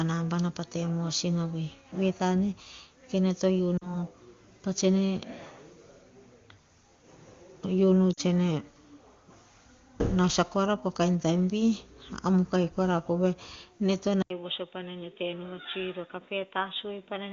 nambana pate mosina nui. Vei tane kene toa unu patsene unu tse ne nao sakora po kain taim vi, amokai kora pene to nai voso, pene tenu va tsi roe. Ka pe tasu ei pane